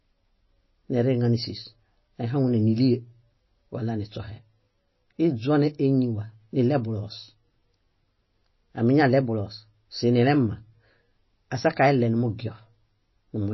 Nereŋa nísis, aihaŋune nílie wala niśuohe. Iźuone éñiwa. Niɭe buloos, amiñaɭe buloos, sinilemma, asakaele nimugio. Nimuini